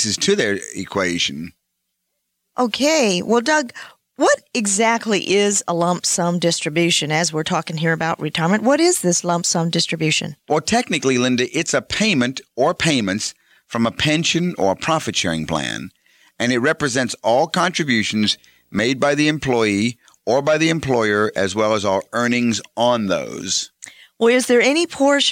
to their equation. Okay. Well, Doug, what exactly is a lump sum distribution as we're talking here about retirement? What is this lump sum distribution? Well, technically, Linda, it's a payment or payments from a pension or a profit sharing plan, and it represents all contributions made by the employee or by the employer, as well as our earnings on those. Well, is there any portion